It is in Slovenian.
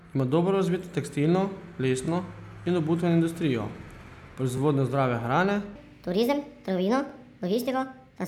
ima dobro razvito tekstilno, lesno in obutveno industrijo, proizvodnjo zdrave hrane, turizem, trgovino, logistiko,